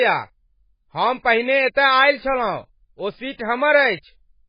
हम पहिने एतय आयल छलहुँ। ओ सीट हमर अछि।